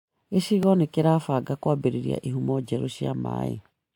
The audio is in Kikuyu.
Gĩcigo nĩ kĩrabanga kwambĩrĩria ihumo njerũ cia maaĩ